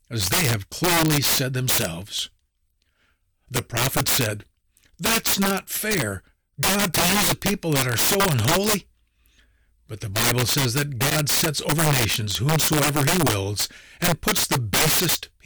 as they have clearly said themselves. The prophet said, that's not fair. God to use a people that are so unholy? But the Bible says that God sets over nations whomsoever he wills and puts the basest